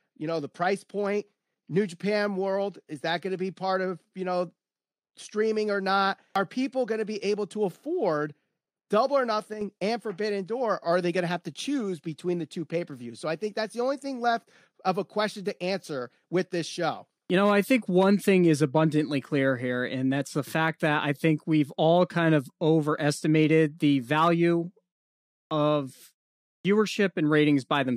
You know, the price point, New Japan World, is that going to be part of you know streaming or not? Are people going to be able to afford? Double or Nothing and Forbidden Door are they going to have to choose between the two pay per views? So I think that's the only thing left of a question to answer with this show. You know, I think one thing is abundantly clear here, and that's the fact that I think we've all kind of overestimated the value of viewership and ratings by